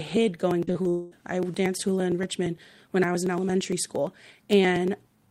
hid going to hula. I danced hula in Richmond when I was in elementary school. And it